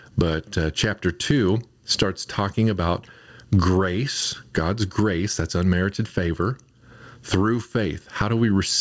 But uh, chapter 2 starts talking about grace, God's grace, that's unmerited favor, through faith. How do we